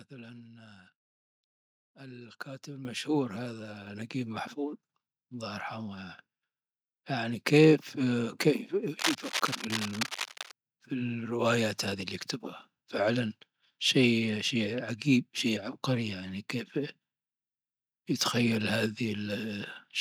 مثلا الكاتب المشهور هذا نجيب محفوظ، الله يرحمه، يعني كيف يفكر في الروايات هذي لي يكتبها؟ فعلا شي شي عجيب شي عبقري ، يعني كيف يتخيل هذي